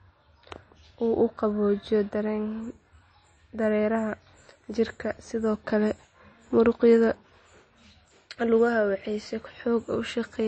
uu u qaboojiyo dareeraha jirka sidoo kale muruqyada lugaha waxay si xoog leh u shaqeeyaan